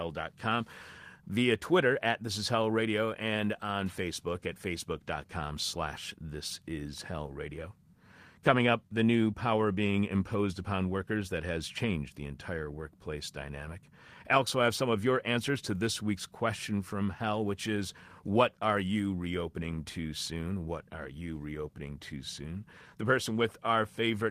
thisishell.com via Twitter at This Is Hell Radio and on Facebook at facebook.com slash This Is Hell Radio. Coming up, the new power being imposed upon workers that has changed the entire workplace dynamic. Alex will have some of your answers to this week's question from hell, which is What are you reopening too soon? What are you reopening too soon? The person with our favorite